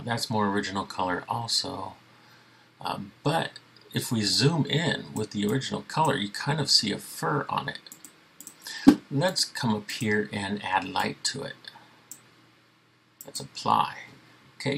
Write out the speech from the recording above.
that's more original color also. Uh, but if we zoom in with the original color, you kind of see a fur on it. Let's come up here and add light to it. Let's apply. Okay,